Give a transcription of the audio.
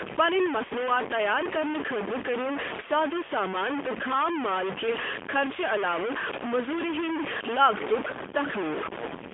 پنٕنۍ مصنوعات تَیار کرنہٕ خٲطرٕ کٔرِو سازو سامان تہٕ خام مال کہِ خرچہٕ علاوٕ مٔزوٗرِ ہٕنٛد لاگتُک تخمینہٕ۔